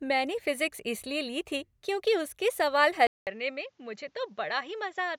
मैंने फ़िज़िक्स इसलिए ली थी, क्योंकि उसके सवाल हल करने में मुझे तो बड़ा ही मज़ा